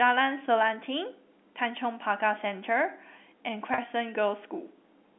Jalan Selanting Tanjong Pagar Center and Crescent Girls' School